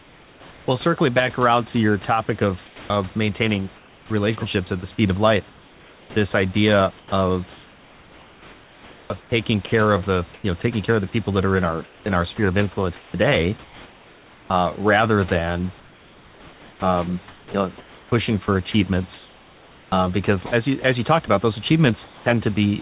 Well, circling back around to your topic of of maintaining relationships at the speed of light, this idea of of taking care of the you know taking care of the people that are in our in our sphere of influence today, uh, rather than um, you know pushing for achievements uh, because as you as you talked about, those achievements tend to be